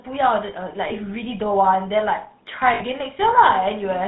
不要 then uh like if you really don't want then like try again next year lah n_u_s